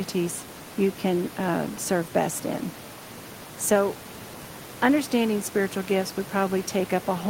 communities you can uh, serve best in. So, understanding spiritual gifts would probably take up a